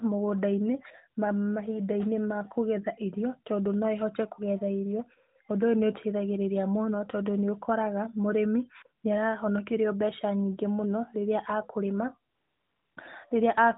mũgũnda-inĩ mahinda-inĩ ma kũgetha irio tondũ no ĩhote kũgetha irio. Ũndũ ũyũ nĩ ũteithagĩrĩria mũno tondũ nĩ ũkoraga mũrĩmi nĩ arahonokerio mbeca nyingĩ mũno rĩrĩa akũrĩma, rĩrĩa